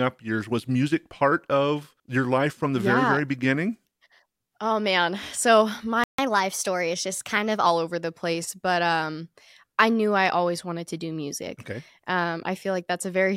up years. Was music part of your life from the yeah. very very beginning? Oh man. So my life story is just kind of all over the place, but um I knew I always wanted to do music. Okay. Um, I feel like that's a very